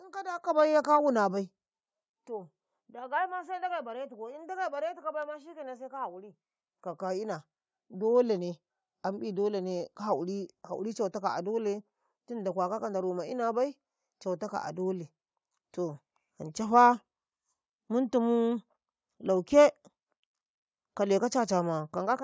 inka daguko baiye kawuna bai to daga yi ma sai ndagai baretikau, in Ndagai bareti ka bai ma shikenan sai ka hakuri ka ka ina dolei ne ambi dolaine ka hakuri cutaka adole tinda kuwa kananka ndarma'ina bai cautaka a dolai to ancafa mutumu lauke kaleka caca ma ka nga